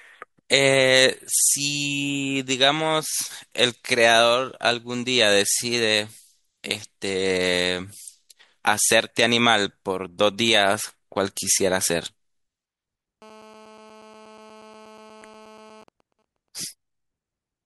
Eh, si, digamos, el creador algún día decide, este, hacerte animal por dos días, ¿cuál quisiera ser?